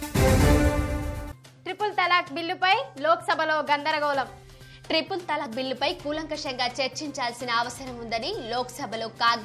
తలాక్ బిల్లుపై లోక్సభలో గందరగోళం ట్రిపుల్ తలాక్ బిల్లుపై కూలంకషంగా చర్చించాల్సిన అవసరం ఉందని లోక్సభలో కాంగ్రెస్